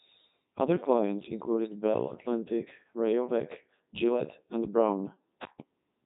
Other clients included Bell Atlantic, Rayovac, Gillette, and Braun.